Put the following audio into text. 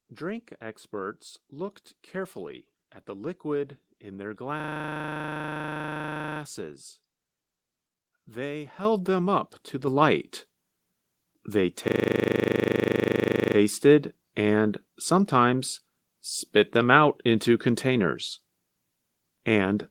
drink experts looked carefully at the liquid in their glasses. They held them up to the light. They tasted and sometimes spit them out into containers. And